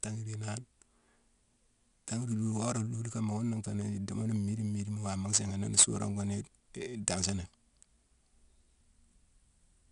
tanghi di inaane, tanghi di luulu. Wora luulu kama ghuna nfé ni idimo miidine miidine wama nsiigine nini suurone ghune idansini ni.